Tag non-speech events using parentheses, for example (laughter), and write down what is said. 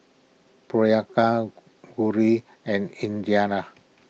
Priyanka (hesitation) Gauri and Indira